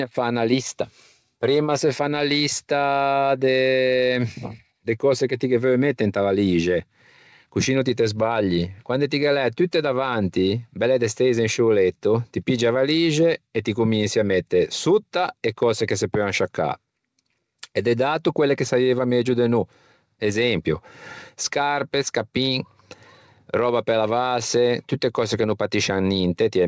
fâ unna lista. Primma se fa unna lista de de cöse che ti ghe veu mette inta valixe, coscì no ti te sbagli. Quande ti ghe l'æ tutte davanti belle desteise in sciô letto, ti piggi a valixe e ti comensi à mette sotta e cöse che se peuan sciaccâ e de d'ato quelle che saieiva megio de no. Esempio: scarpe, scappin, röba pe lavâse, tutte cöse che no patiscian ninte, ti ê